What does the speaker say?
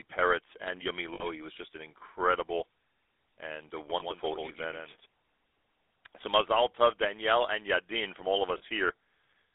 Peretz and Yomi Lowy was just an incredible and a wonderful event. So Mazal Tov, Danielle, and Yadin from all of us here